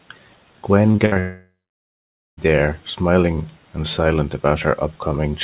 Gwen Garcia there, smiling and silent about her upcoming